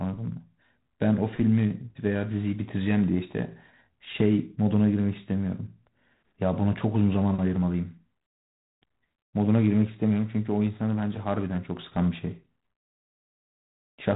anladın mı? Ben o filmi veya diziyi bitireceğim diye işte şey moduna girmek istemiyorum. Ya buna çok uzun zaman ayırmalıyım. Moduna girmek istemiyorum çünkü o insanı bence harbiden çok sıkan bir şey. Şahsen